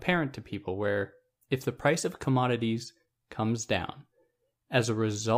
apparent to people. Where if the price of commodities comes down as a result